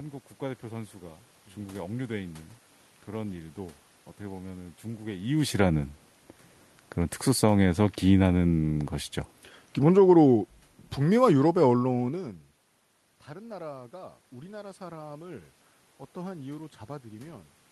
한국 국가대표 선수가 중국에 억류돼 있는 그런 일도 어떻게 보면은 중국의 이웃이라는 그런 특수성에서 기인하는 것이죠. 기본적으로 북미와 유럽의 언론은 다른 나라가 우리나라 사람을 어떠한 이유로 잡아들이면